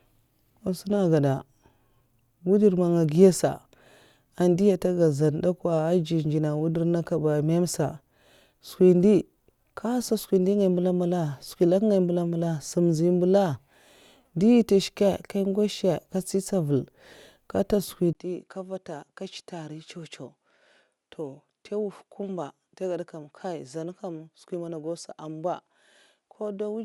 Kè suna gada wujid ma nga giya sa a ndihi tè gada' zan sa dè kwa'èh djènè' a wujid nènga man mama ntè'skwi ndè nga nhasa skwi ndè ngaya mbèla mbèla a sam nzi mbèla a nduhi tè shkè nkè ngwoshè' ka tsi tsaval ka'tèt skwi ndè kè vata kètsèta nri cèw'cèw' to ntè nwuffè kumba ntè gèd kam kaii zansa kam skwi man a gau sa amba kumba koda